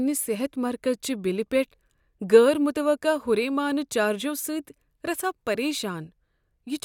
صحت مرکز چہ بلہ پیٹھ غیر متوقع ہُریمانہ چارجو سۭتۍ رژھاہ پریشان، یہ